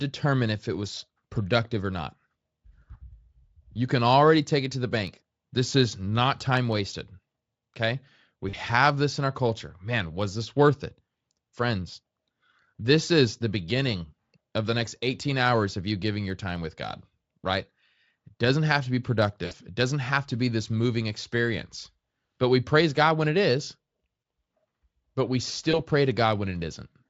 determine if it was productive or not. You can already take it to the bank. This is not time wasted. Okay? We have this in our culture. Man, was this worth it? Friends, this is the beginning of the next 18 hours of you giving your time with God, right? It doesn't have to be productive, it doesn't have to be this moving experience, but we praise God when it is but we still pray to God when it isn't.